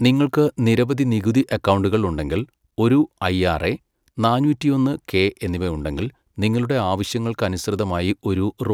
നിങ്ങൾക്ക് നിരവധി നികുതി അക്കൗണ്ടുകൾ ഉണ്ടെങ്കിൽ, ഒരു ഐആർഎ, നാന്നൂറ്റിയൊന്ന് കെ എന്നിവ ഉണ്ടെങ്കിൽ, നിങ്ങളുടെ ആവശ്യങ്ങൾക്ക് അനുസൃതമായി ഒരു